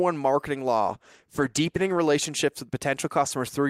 one marketing law for deepening relationships with potential customers through